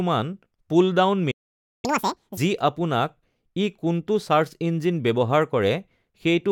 কিছুমান pull down menu আছে যি আপোনাক ই কোনটো ছাৰ্চ ইঞ্জিন ব্যৱহাৰ কৰে সেইটো